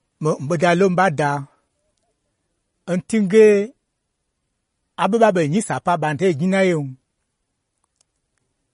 miin ɓod lon, mii ɓada, n twuge aɓon ɓa ɓonyi n sapa ɓanuto gnyin naye mii